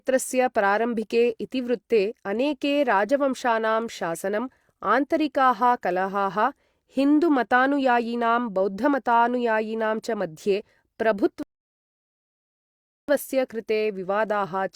क्षेत्रस्य प्रारम्भिके इतिवृत्ते अनेके राजवंशानां शासनं, आन्तरिकाः कलहाः, हिन्दुमतानुयायिनां बौद्धमतानुयायिनां च मध्ये प्रभुत्वस्य कृते विवादाः